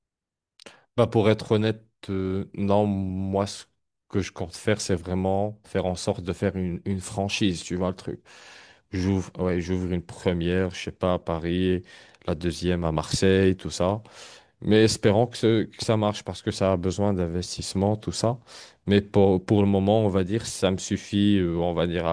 Bah, pour être honnête, euh, non, moi, ce que je compte faire, c'est vraiment faire en sorte de faire une, une franchise, tu vois le truc. J'ouvre, ouais, j'ouvre une première, je sais pas, à Paris, la deuxième à Marseille, tout ça. Mais espérons que, ce- que ça marche parce que ça a besoin d'investissement, tout ça. Mais pour, pour le moment, on va dire, ça me suffit, euh, on va dire,